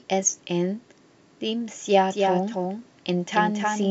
S N Lim Siah Tong and Tan Sin